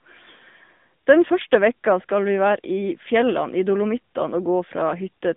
Den første vekka skal vi være i fjellene, i Dolomittene, og gå fra hytte